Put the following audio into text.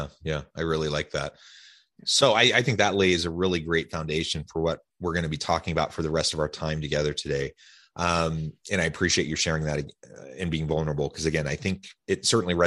yeah, I really like that. So I, I think that lays a really great foundation for what we're going to be talking about for the rest of our time together today. Um, and I appreciate you sharing that uh, and being vulnerable because, again, I think it certainly